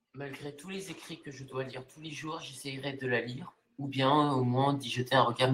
malgré tous les écrits que je dois lire tous les jours j'essaierai de la lire, ou bien au moins d'y jeter un regard